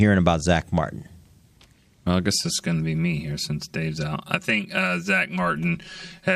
hearing about Zach Martin? Well, I guess it's going to be me here since Dave's out. I think uh, Zach Martin